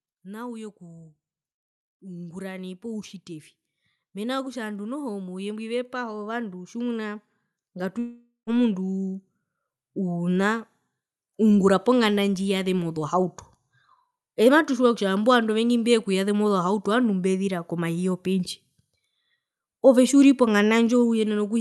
naa uyekuu nguruna nai poo utjitevi mena rokutja ovandu noho mouyembwi vepaha ovandu tjimuna ngatutje omundu uu una ungura ponganda ndjiyazema ozohauto matutjiwa kutja imbo vandu vengi mbekuyazema ozohauto ovandu mbezira komahi yopendje ove tjiuri ponganda ndjo uyenena